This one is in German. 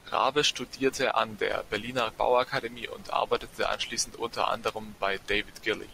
Rabe studierte an der Berliner Bauakademie und arbeitete anschließend unter anderem bei David Gilly.